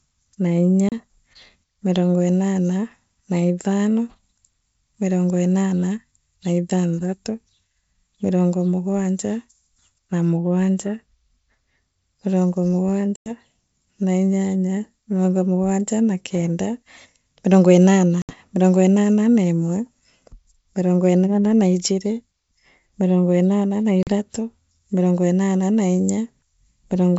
na inya, mirongo inana na ithano, mirongo inana na ithanthatu, mirongo mugwanja na mugwanja. mirongo mugwanja na inyanya, mirongo mugwanja na kenda, mirongo inana mirongo inana neemwe, mirongo inana na ijiri, mirongo inana na ithatu. mirongo inana na inya, mirongo